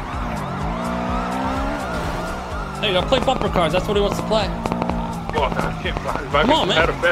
Hey, gotta play bumper cars. That's what he wants to play. Come on, I can't. If I on, man. Faster.